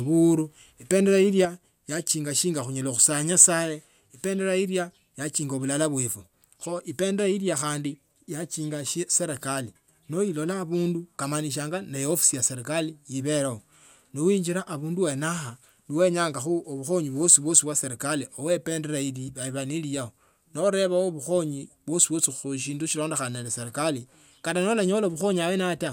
buhuru. ibendera ilya yachinga chinga khunyala khwaya nyasaye ibendera ilya yanchinga byalala bwefwe. Kho ibendera ilya khandi yachinga shiya serekali nailola abandu kamaanishanga ne ofisi ya serikali ibeleyo no injila abundu enesayo nawenya bukhonya bwasi ba serikali wa ibendera ibe ne eligible norebao bukhonyi bwasi bwasi mushindu shilando khane serikali kata. no onyole bukhonyi aene ao